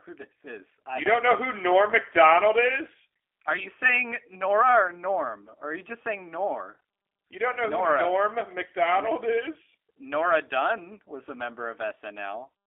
who this is. I you don't know who Norm Macdonald is? Are you saying Nora or Norm? Or are you just saying Nor? You don't know Nora. who Norm Macdonald N- is? Nora Dunn was a member of SNL.